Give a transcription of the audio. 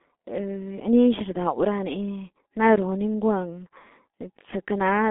nillꞌ llrawnane naronin ngwan chsekꞌna'